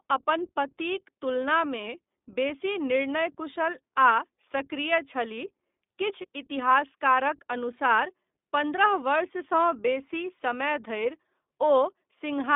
अपन पतिक तुलनामे बेसी निर्णयकुशल आ सक्रिय छलीह, किछु इतिहासकारक अनुसार पन्द्रह वर्षसँ बेसी समय धरि ओ